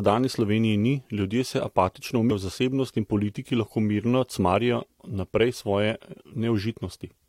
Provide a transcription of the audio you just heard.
sedanji Sloveniji ni, ljudje se apatično v zasebnost in politiki lahko mirno cmarijo naprej svoje neužitnosti.